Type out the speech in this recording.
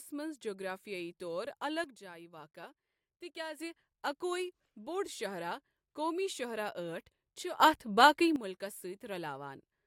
مَنٛز جَغرافِیٲیی طورٕ اَلَگ جاییہِ واقعہ، تہ کیازِ اَکُویی بوٚڈ شاہِراہ قومی شاہِرا أٹھ ، چُھ اَتھ باقٕے ملکس سۭتۍ رلاوان ۔